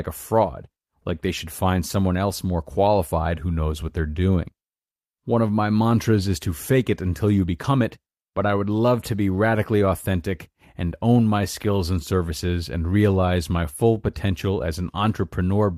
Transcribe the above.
a fraud, like they should find someone else more qualified who knows what they're doing. One of my mantras is to fake it until you become it, but I would love to be radically authentic and own my skills and services and realize my full potential as an entrepreneur